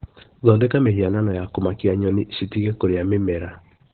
Thondeka mĩhianano ya kũmakia nyoni citige kũrĩa mĩmera